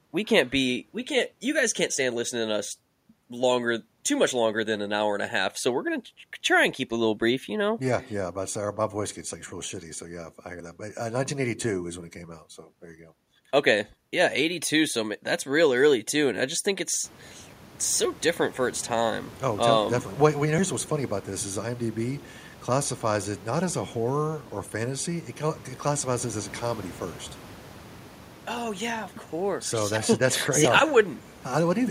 We can't be we can't you guys can't stand listening to us longer too much longer than an hour and a half. So we're gonna try and keep a little brief, you know. Yeah, yeah. But sorry, my voice gets like real shitty. So yeah, I hear that. But uh, 1982 is when it came out. So there you go. Okay. Yeah, 82. So that's real early too, and I just think it's it's so different for its time. Oh, um, definitely. Well, well, here's what's funny about this is IMDb classifies it not as a horror or fantasy. It, it classifies it as a comedy first. Oh yeah, of course. So that's that's crazy. I wouldn't. I would